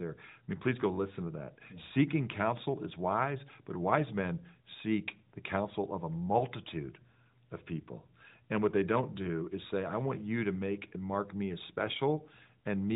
there. I mean, please go listen to that. Yeah. Seeking counsel is wise, but wise men seek the counsel of a multitude of people. And what they don't do is say, I want you to make and mark me as special and meet